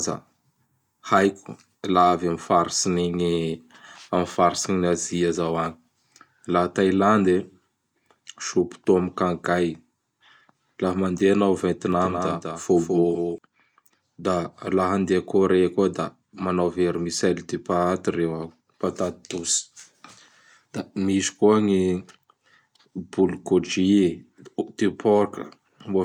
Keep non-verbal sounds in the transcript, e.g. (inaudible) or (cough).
haiko laha avy amin'ny faritsin'igny, (noise) amin'ny faritsin'ny Azia izao añy: laha a Thailande (Soupe Tom Kan Kai), laha mandeha anao a Vietnam da Fobo, da laha handeha a Corée koa da manao vermicelle de patte ireo ao (Patate douce). (noise) Da misy koa ny: (noise) Bok Gôzy, Wok de porc; mbô